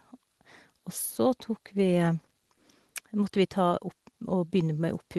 Og så tok vi måtte vi ta opp og begynne med